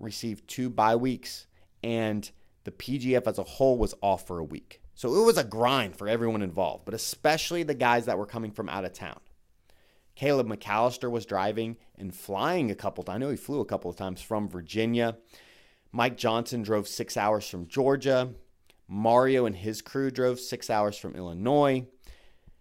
received two bye weeks and the PGF as a whole was off for a week. So it was a grind for everyone involved, but especially the guys that were coming from out of town. Caleb McAllister was driving and flying a couple times. I know he flew a couple of times from Virginia. Mike Johnson drove six hours from Georgia. Mario and his crew drove six hours from Illinois.